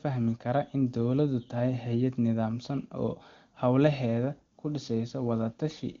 fahmi kara in dowlada ay tahay xayad nadamsan oo holahada ku disasoh wada tashi